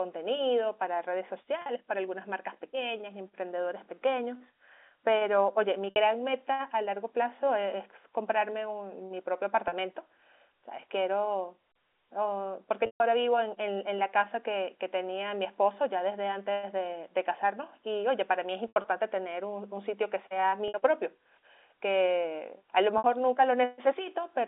contenido para redes sociales, para algunas marcas pequeñas, emprendedores pequeños. Pero, oye, mi gran meta a largo plazo e, es comprarme un- mi propio apartamento. ¿Sabes? Quiero Oh, porque ahora vivo en, en- en la casa que, que tenía mi esposo ya desde antes de, de casarnos y oye, para mí es importante tener un, un sitio que sea mío propio, que a lo mejor nunca lo necesito, pero